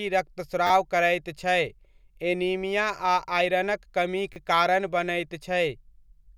रक्तस्राव करैत छै, एनीमिया आ आयरनक कमीक कारण बनैत छै।